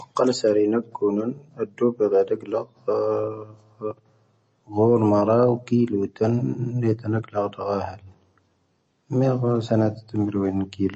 ⵜⵓⵇⴰ ⵍⴰ ⵙⴰⵔⵉⵏⴰ ⴽoⵏⵓⵏ ⴰⴷⴷⵓⵇⴰ ⴷⴰ ⵜⴰⴳⵍⴰ ⴳⵀoⵔ ⵎⴰⵔⴰⵡ ⴽⵉⵍⵓ ⵉⵜⴰⵏ, ⵍⴻ ⵉⵜⴰⵏ ⴰⴳⵍⴰ ⴰⵜⵡⴰ ⴰⵀⴰⵍ. ⵎⵉ ⴰⴳⵀⴰ ⵙⴰⵏⴰⵜⵉⵜⵉⵎⴳⵔⵓ ⴻⵏ ⴽⵉⵍⵓ.